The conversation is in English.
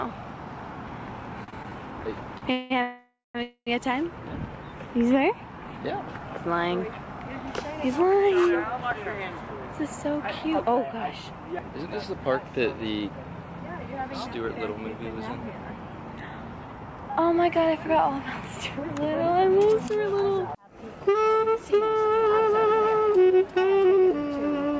Are you having a good time? He's there? Yeah. He's lying. He's lying. This is so cute. Oh gosh. Isn't this the park that the Stuart Little movie was in? Oh my god, I forgot all about Stuart Little. I love Stuart Little.